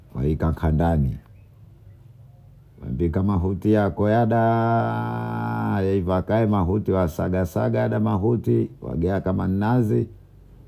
waikakandani wapika mahuti yako yada yaiva yakahe mahuti wasagasaga yale mahuti wages kama ni nazi